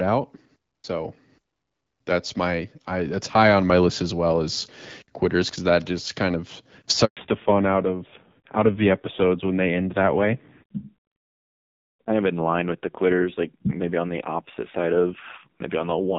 out. So that's my I that's high on my list as well as quitters because that just kind of sucks the fun out of out of the episodes when they end that way kind of in line with the quitters, like maybe on the opposite side of maybe on the